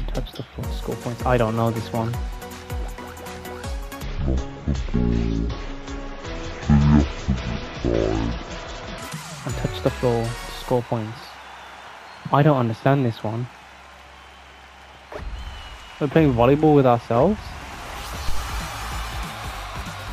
and touch the floor. to Score points. I don't know this one. Knock the ball to the opposite side and touch the floor to score points. I don't understand this one. We're playing volleyball with ourselves?